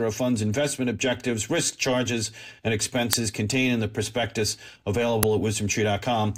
a fund's investment objectives, risk charges, and expenses contained in the prospectus available at wisdomtree.com.